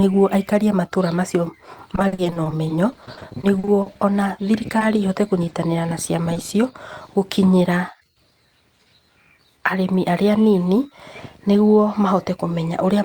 nĩgũo aikarĩ a matũra macio magiĩ na ũmenyo nĩgũo ona thirikari ĩhote kũnyitanĩra na ciama icio gũkinyĩra arĩmi arĩa anini nĩgũo mahote kũmenya ũrĩa